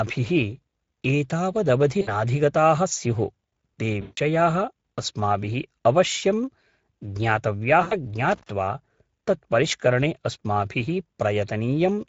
एतावदवधि नाधिगताः स्युः ते विषयाः अस्माभिः अवश्यं ज्ञातव्याः ज्ञात्वा तत्परिष्करणे अस्माभिः प्रवर्तनीयम्